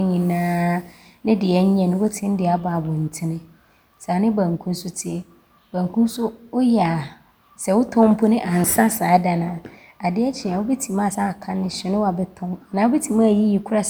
nyinaa ne deɛ ɔnyɛ no, woatim de aaba abɔntene. Saa ne banku so teɛ, nti banku so nti woyɛ a, sɛ wotɔn mpo ne ansa saa da no a, adeɛ kye a, wobɛtim aasae aka ne hye ne woabɛtɔn anaa wobɛtim aayiyi koraa